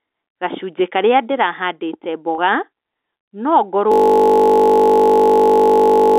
gacinjĩ karĩa ndĩrahandĩte mboga nongorwo